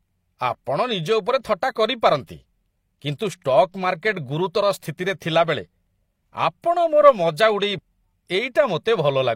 ଆପଣ ନିଜ ଉପରେ ଥଟ୍ଟା କରିପାରନ୍ତି, କିନ୍ତୁ ଷ୍ଟକ୍ ମାର୍କେଟ ଗୁରୁତର ସ୍ଥିତିରେ ଥିଲାବେଳେ ଆପଣ ମୋର ମଜା ଉଡ଼େଇବେ, ଏଇଟା ମୋତେ ଭଲଲାଗୁନି।